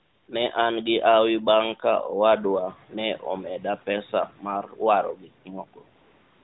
ne an gi hawi bang' ka owadwa ne omeda pesa mar waro gikmoko